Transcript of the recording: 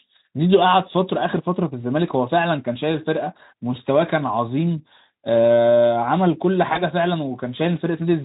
زيزو قعد فترة آخر فترة في الزمالك هو فعلا كان شايل الفرقة مستواه كان عظيم آه عمل كل حاجة فعلا وكان شايل فرقة نادي